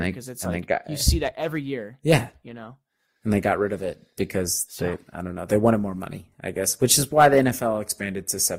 because it's like got, you see that every year. Yeah, you know. And they got rid of it because so. they, I don't know, they wanted more money, I guess, which is why the NFL expanded to seven